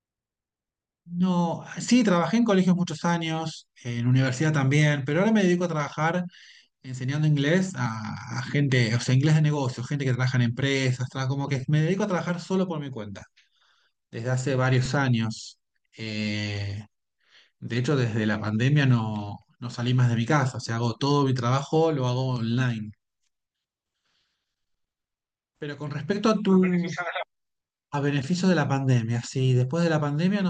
no, sí, trabajé en colegios muchos años, en universidad también, pero ahora me dedico a trabajar enseñando inglés a, a gente, o sea, inglés de negocios, gente que trabaja en empresas, tra- como que me dedico a trabajar solo por mi cuenta, desde hace varios años. Eh, de hecho, desde la pandemia no, no salí más de mi casa, o sea, hago todo mi trabajo, lo hago online. Pero con respecto a tu, a beneficio de la pandemia, sí, después de la pandemia no